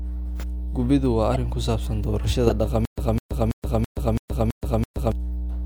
Gubiddu waa arrin ku saabsan doorashada dhaqameed